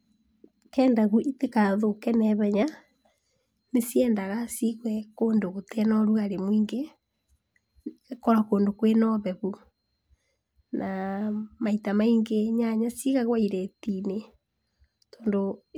ũngĩenda itigathũke na ihenya, nĩciendaga cigwe kũndũ gũtarĩ na ũrugarĩ mũingĩ. Ikorwo kũndũ kũrĩ na ũbebu na maita maingĩ nyanya nĩcigagwo irĩti-inĩ, tondũ